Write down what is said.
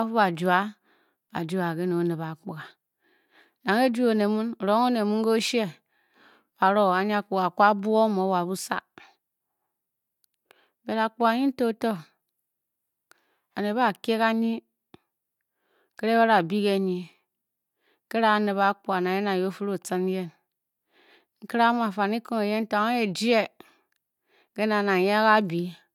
bafu ba jwa. Baju kena debe apkorga na ke ju oned mune le tuong oned mu le okhe mu apikonga atu aboon oyor wa basa kena nye ba kwan na yen na yen otde otem yen nkele amu atne kung nyen aje kena nayen abi